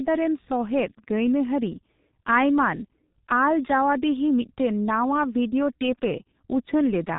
ᱨᱮᱱ ᱥᱚᱦᱮᱫ ᱜᱟᱭᱱᱟᱦᱟᱨᱤ ᱟᱭᱢᱟᱱ ᱟᱞᱼᱡᱟᱣᱟᱦᱤᱨᱤ ᱢᱤᱫᱴᱟᱝ ᱱᱟᱣᱟ ᱵᱷᱤᱰᱤᱭᱳ ᱴᱮᱹᱯ ᱮ ᱩᱪᱷᱟᱹᱱ ᱞᱮᱫᱟ